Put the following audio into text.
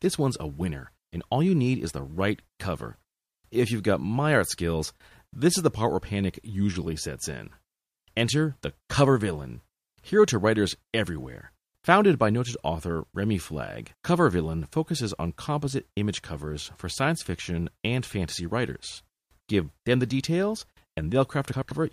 This one's a winner, and all you need is the right cover. If you've got my art skills, this is the part where panic usually sets in. Enter the cover villain, hero to writers everywhere. Founded by noted author Remy Flagg, Cover Villain focuses on composite image covers for science fiction and fantasy writers. Give them the details, and they'll craft a cover